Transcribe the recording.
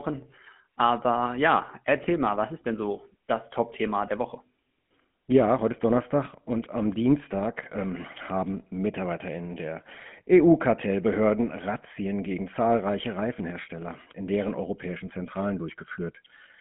Aber ja, erzähl mal, was ist denn so das Top-Thema der Woche? Ja, heute ist Donnerstag und am Dienstag ähm, haben MitarbeiterInnen der EU-Kartellbehörden Razzien gegen zahlreiche Reifenhersteller in deren europäischen Zentralen durchgeführt.